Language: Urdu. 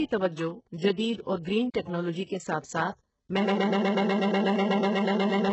توجہ جدید اور گرین ٹٰیکنالوجی کے ساتھ ساتھ